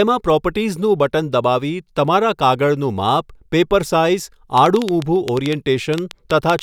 તેમાં પ્રોપર્ટીઝનું બટન દબાવી તમારા કાગળનું માપ, પેપર સાઇઝ, આડું ઊભું ઓરિઅન્ટેશન તથા